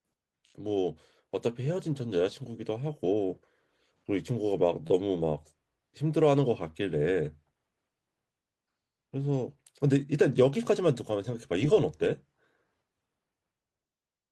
뭐 어차피 헤어진 전 여자친구기도 하고 그리고 이 친구가 막 너무 막 힘들어하는 것 같길래 그래서 근데 일단 여기까지만 듣고 한번 생각해봐. 이건 어때?